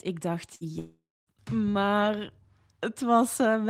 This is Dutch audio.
ik dacht yes. Maar het was eh,